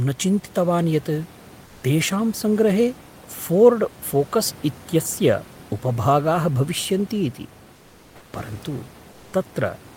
न चिन्तितवान् यत् तेषां सङ्ग्रहे फोर्ड फोकस् इत्यस्य उपभागाः भविष्यन्ति इति, परन्तु तत्र